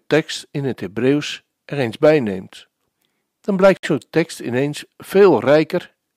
tekst in het Hebreeuws er eens bijneemt, dan blijkt zo'n tekst ineens veel rijker